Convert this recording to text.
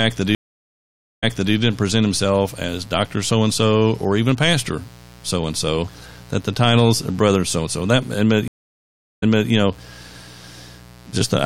fact that he didn't present himself as Dr. So and so or even Pastor so and so, that the titles brother so and so. That, and, you know, just I